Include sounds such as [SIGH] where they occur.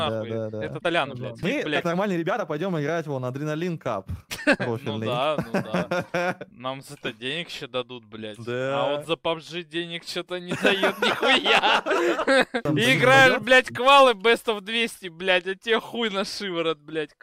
нахуй. Да, да, ну да. Это Толяну, блядь. Мы, блядь. как нормальные ребята, пойдем играть вон Адреналин Кап. Ну профильный. Ну да, ну да. [LAUGHS] Нам за это денег еще дадут, блядь. Да. А вот за PUBG денег что-то не дают нихуя. И играешь, блядь, квалы Best of 200, блядь, а тебе хуй на шиворот, блядь.